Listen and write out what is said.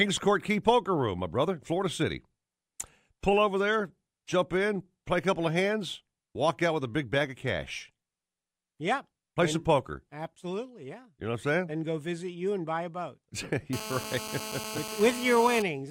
Kings Court Key Poker Room, my brother, Florida City. Pull over there, jump in, play a couple of hands, walk out with a big bag of cash. Yeah. Play and some poker. Absolutely, yeah. You know what I'm saying? And go visit you and buy a boat. You're right. with with your winnings.